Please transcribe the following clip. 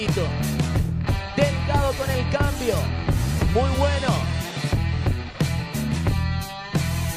Delgado con el cambio. Muy bueno.